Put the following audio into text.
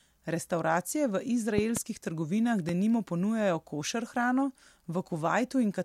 Restavracije v izraelskih trgovinah denimo ponujajo košer hrano, v Kuvajtu in